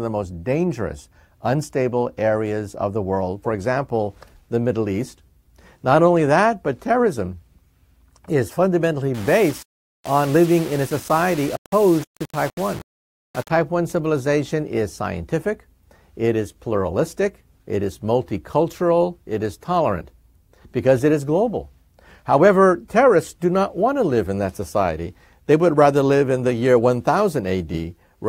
the most dangerous, unstable areas of the world, for example, the Middle East. Not only that, but terrorism is fundamentally based on living in a society opposed to type 1. A type 1 civilization is scientific, it is pluralistic, it is multicultural, it is tolerant, because it is global. However, terrorists do not want to live in that society. They would rather live in the year 1000 AD